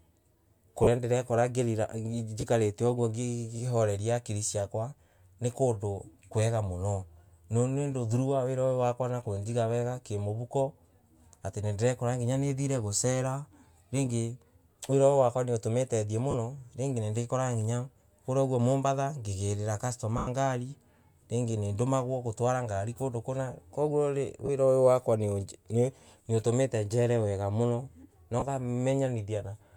Kuria ndirekora njikarite uguo ngiroreria akili ciakwa ni kundu kwega muno nondu wa uyu wakwa na kumbiga wega kimuvuka atii nirekora nginya nithire gucera ringi wira uyu wakwa niutumite nthii muno ringi ndikoraga nginya kuria uguo Mombasa nyigirira customer ngari ringi nindomagwa gutwara ngari kondu kunakogwo wira uyu wakwa niutumite njere wega muno na ukamenyanithia na